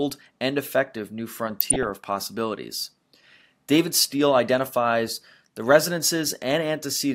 and effective new frontier of possibilities. David Steele identifies the resonances and antecedents